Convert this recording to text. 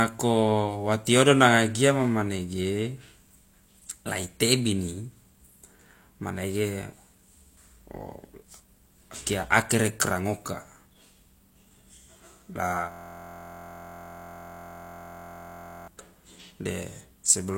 Nako wa tiodo nanga giama manege lai tebini manege wo akere krang oka la de